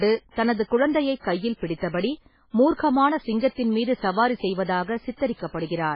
தனது குழந்தையைக் கையில் பிடித்தபடி, மூர்க்கமான சிங்கத்தின் மீது சவாரி செய்வதாக சித்தரிக்கப்படுகிறார்.